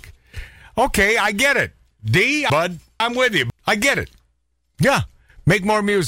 Okay, I get it. D, I'm with you, bud. I get it. Yeah, make more music.